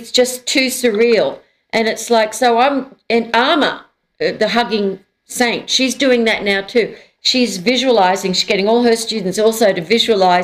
just too surreal and it's like so i'm and Amma uh, the hugging saint she's doing that now too she's visualizing she's getting all her students also to visualize